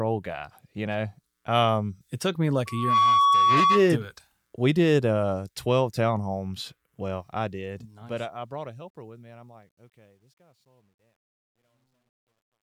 guy, you know. Um, it took me like a year and a half to we did do it. we did uh twelve townhomes. Well, I did, nice. but I, I, brought a helper with me, and I'm like, okay, this guy's slowing me down. You know what mm, I'm saying? Mm, so yeah. it's like